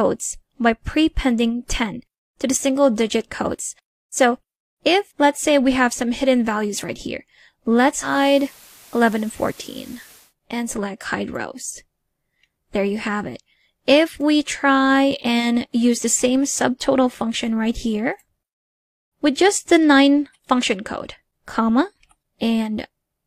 codes by prepending 10 to the single digit codes. So if let's say we have some hidden values right here, let's hide 11 and 14 and select hide rows. There you have it. If we try and use the same subtotal function right here with just the nine function code, comma, and